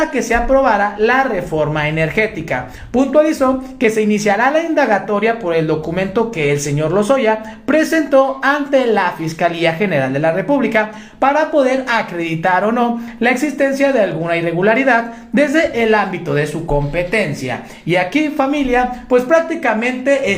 que se aprobara la reforma energética. Puntualizó que se iniciará la indagatoria por el documento que el señor Lozoya presentó ante la Fiscalía General de la República para poder acreditar o no la existencia de alguna irregularidad desde el ámbito de su competencia y aquí familia, pues prácticamente